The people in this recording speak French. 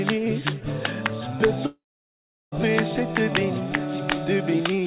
bénir. Personne l'empêcher de bénir, de bénir.